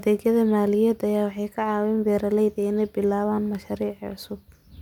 Adeegyada maaliyadeed waxay ka caawiyaan beeralayda inay bilaabaan mashaariic cusub.